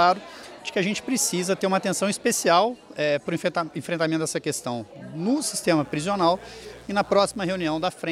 claro de que a gente precisa ter uma atenção especial é, para o enfrentamento dessa questão no sistema prisional e na próxima reunião da